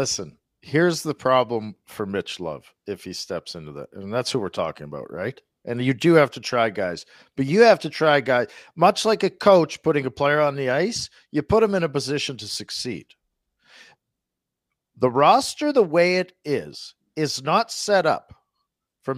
Listen, here's the problem for Mitch Love if he steps into that, and that's who we're talking about, right? And you do have to try guys, but you have to try guys. Much like a coach putting a player on the ice, you put him in a position to succeed. The roster, the way it is, is not set up for